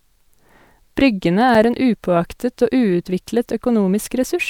Bryggene er en upåaktet og uutviklet økonomisk ressurs.